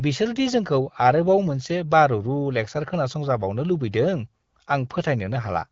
बिसोर दि जोंखौ आरोबाव मोनसे बारुरु लेक्सार खोनासंजाबावनो लुबैदों आं फोथायनोनो हाला!